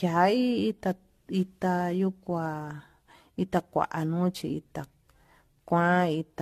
kachai ita ita yuu kua ita kua no chi ita kuan ita